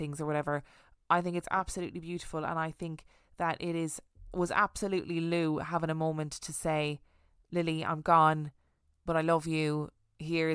things or whatever. I think it's absolutely beautiful and I think that it is was absolutely Lou having a moment to say, Lily, I'm gone, but I love you. Here's